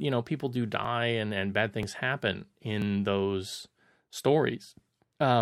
you know, people do die, and and bad things happen in those stories.